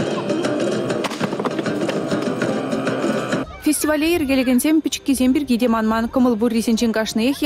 Фестивале ергелеген келегенсем пичккизем бирги деманман кымыл бур ресенчен кашны эхия